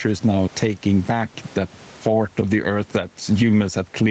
is now taking back that part of the earth that humans have